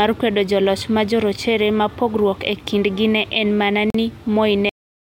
mar kwedo joloch ma jorochere ma pogruok e kindgi ne en mana ni Moi ne